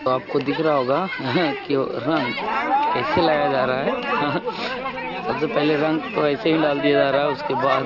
तो आपको दिख रहा होगा कि रंग कैसे लाया जा रहा है सबसे पहले रंग तो ऐसे ही डाल दिया जा रहा है उसके